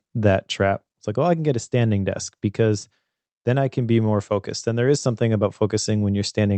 that trap. It's like, oh, I can get a standing desk because then I can be more focused. And there is something about focusing when you're standing